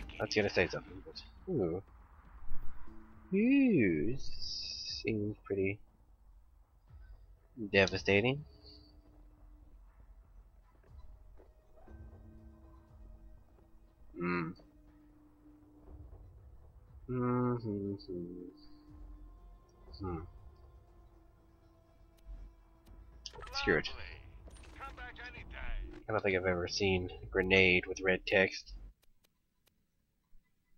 was gonna say something, but ooh, ooh, seems pretty Devastating. Mm. Mm-hmm. Hmm. hmm. Hmm. Hmm. I don't think I've ever seen a grenade with red text.